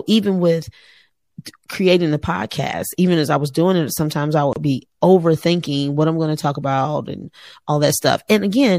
even with creating the podcast, even as I was doing it, sometimes I would be overthinking what I'm going to talk about and all that stuff. And again,